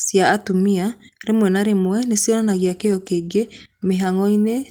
cia atumia rĩmwe na rĩmwe nĩ cionanagia "kĩyo kĩingĩ" mĩhang'o-inĩ